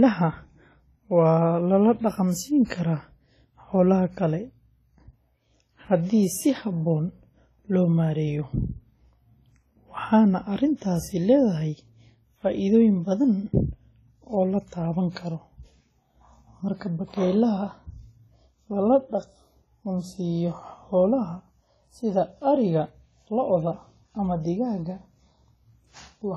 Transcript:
waa la la dhaqmi karaa xoolaha kale haddii si habboon loo maareeyo, waxaana arrintaasi leedahay faa’iidooyin badan oo la taaban karo. Marka bakaylaha lala dhaqmo xoolaha sida ariga, lo’da, ama digaagga,